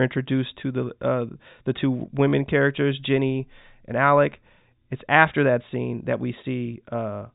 introduced to the uh, the two women characters, Jenny and Alec. It's after that scene that we see uh,